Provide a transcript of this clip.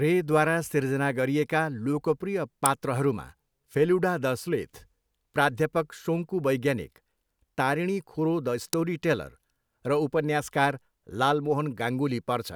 रेद्वारा सिर्जना गरिएका लोकप्रिय पात्रहरूमा फेलुडा द स्लेथ, प्राध्यापक शोन्कु वैज्ञानिक, तारिणी खुरो द स्टोरीटेलर र उपन्यासकार लालमोहन गाङ्गुली पर्छन्।